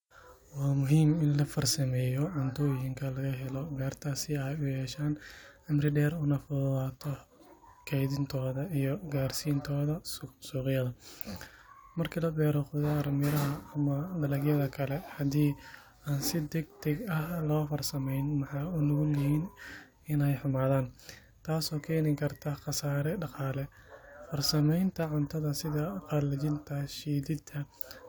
Wa muhiim in lafarsameyo cuntoyinka lagahelo berta si ay uyeshaan cimri deer unafududato keydintoda iyo suqyada, marka labero qudarta miraa ah ama mirigyada kale hadhii an si dagdag ah lofarsameyn maxa unugyixiin inay humadaan taas oo kenikarta qasare daqale, sameyta cuntada sidha qalajinta, shidinta,